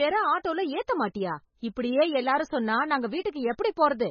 பேர ஆட்டோல ஏத்த மாட்டியா, இப்படியே எல்லாரும் சொன்னா நாங்க வீட்டுக்கு எப்படிப் போறது?